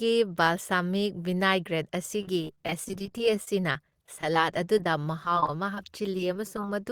balsamic vinaigrette ꯑꯁꯤꯒꯤ acidity ꯑꯁꯤꯅ ꯁꯂꯥꯗ ꯑꯗꯨꯗ ꯃꯍꯥꯎ ꯑꯃ ꯍꯥꯞꯆꯤꯜꯂꯤ ꯑꯃꯁꯨꯡ ꯃꯗꯨꯅ